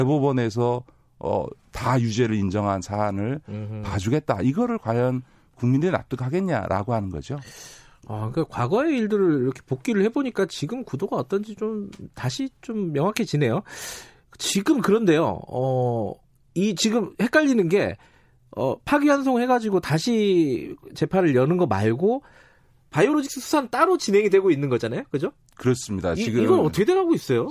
대법원에서 어, 다 유죄를 인정한 사안을 음흠. 봐주겠다. 이거를 과연 국민들이 납득하겠냐라고 하는 거죠. 아, 그러니까 과거의 일들을 이렇게 복귀를 해보니까 지금 구도가 어떤지 좀 다시 좀 명확해지네요. 지금 그런데요, 어, 이 지금 헷갈리는 게, 어, 파기환송 해가지고 다시 재판을 여는 거 말고, 바이오로직스 수사는 따로 진행이 되고 있는 거잖아요. 그죠? 그렇습니다. 이, 지금 이건 어떻게 되고 있어요?